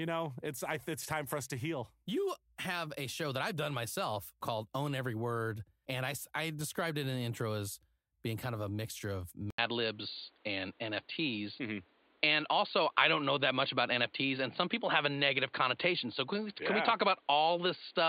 You know, it's I, it's time for us to heal. You have a show that I've done myself called Own Every Word. And I, I described it in the intro as being kind of a mixture of Mad Libs and NFTs. Mm-hmm. And also, I don't know that much about NFTs, and some people have a negative connotation. So, can we, can we talk about all this stuff?